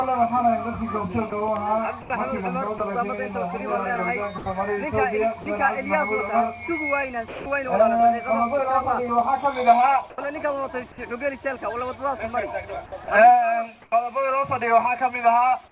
ما حنا نقصد جوشة جواها مركي من جوزة لكي نكا إلياس وطا سوق وين سوق وين ولا لطريقة إن شاء الله ولا نكا وطا حقالي سالكا ولا وطا صمري قضبوه الوصدي وحاكم إذا